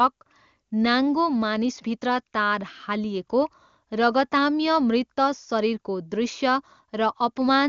नाङ्गो मानिसभित्र तार हालिएको, रगताम्य मृत शरीरको दृश्य र